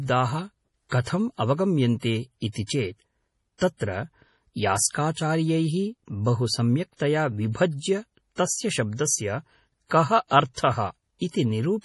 शब्दाः कथम् अवगम्यन्ते इति चेत् तत्र यास्काचार्यैः बहु सम्यक्तया विभज्य तस्य शब्दस्य कः अर्थः इति निरूपितः